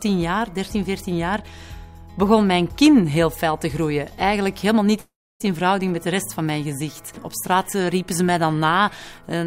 jaar, 13, 14 jaar, begon mijn kin heel fel te groeien. Eigenlijk helemaal niet in verhouding met de rest van mijn gezicht. Op straat eh, riepen ze mij dan na. En